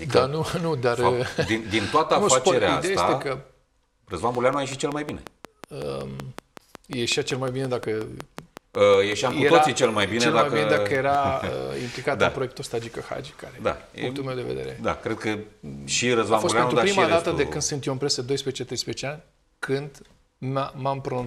Adică, da, nu, nu, dar... Fapt, uh, din, din toată nu, afacerea spun, asta, că... Răzvan Buleanu a ieșit cel mai bine. Uh, um, ieșea cel mai bine dacă Uh, ieșeam cu era toții cel mai bine, cel dacă... bine dacă era uh, implicat da. în proiectul ăsta Gică Hagi, care, da. punctul meu de vedere... Da, cred că și Răzvan A fost pentru prima dată restul... de când sunt eu în presă, 12-13 ani, când m-am